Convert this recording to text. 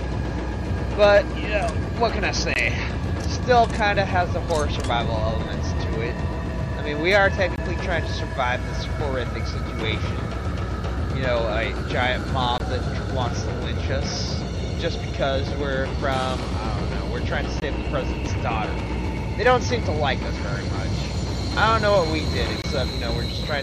But, you know, what can I say? Still kind of has the horror survival elements to it. I mean, we are technically trying to survive this horrific situation. You know, a giant mob that wants to lynch us just because we're from, I don't know, we're trying to save the president's daughter. They don't seem to like us very much. I don't know what we did, except, you know, we're just trying